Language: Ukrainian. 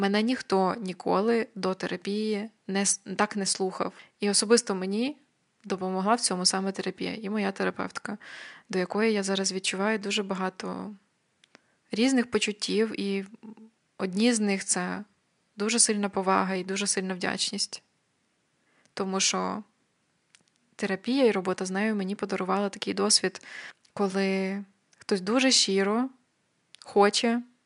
Мене ніхто ніколи до терапії не так не слухав, і особисто мені допомогла в цьому саме терапія і моя терапевтка, до якої я зараз відчуваю дуже багато різних почуттів, і одні з них це дуже сильна повага і дуже сильна вдячність. Тому що терапія і робота з нею мені подарувала такий досвід, коли хтось дуже щиро хоче